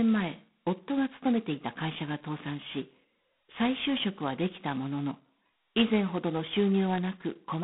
年前、夫が勤めていた会社が倒産し、再就職はできたものの、以前ほどの収入はなく困